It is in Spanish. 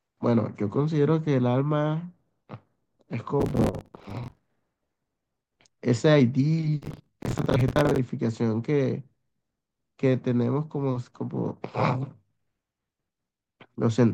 Bueno, yo considero que el alma es como ese ID, esa tarjeta de verificación que, que tenemos como, como, lo siento,